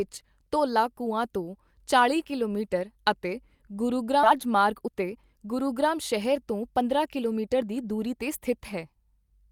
ਵਿੱਚ ਧੌਲਾ ਕੂੰਆਂ ਤੋਂ ਚਾਲ਼ੀ ਕਿਲੋਮੀਟਰ ਅਤੇ ਗੁਰੂਗ੍ਰਾਮ ਰਾਜਮਾਰਗ ਉੱਤੇ ਗੁਰੂਗ੍ਰਾਮ ਸ਼ਹਿਰ ਤੋਂ ਪੰਦਰਾਂ ਕਿਲੋਮੀਟਰ ਦੀ ਦੂਰੀ 'ਤੇ ਸਥਿਤ ਹੈ।